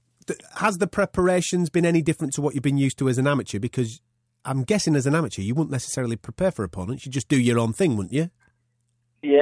Has the preparations been any different to what you've been used to as an amateur? Because I'm guessing as an amateur, you wouldn't necessarily prepare for opponents. You just do your own thing, wouldn't you? Yeah,